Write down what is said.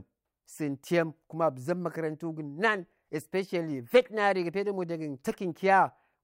santiem kuma muop zem makarantu ma̱nan specially vetrinary ga̱pe muop muop dega taking care